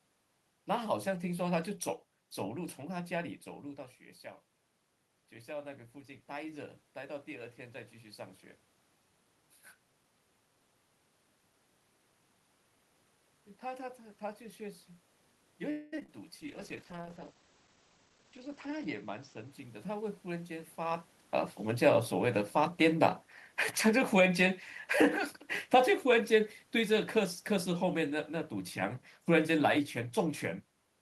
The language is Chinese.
那好像听说他就走走路，从他家里走路到学校，学校那边附近待着，待到第二天再继续上学。他他他他就确实有点赌气，而且他他就是他也蛮神经的，他会忽然间发呃，我们叫所谓的发癫吧，他就忽然间，他就忽然间对这个课室课室后面那那堵墙，忽然间来一拳重拳，